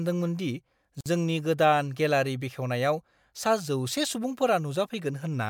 सानदोंमोनदि जोंनि गोदान गेलारि बेखेवनायाव सा 100 सुबुंफोरा नुजाफैगोन होन्ना?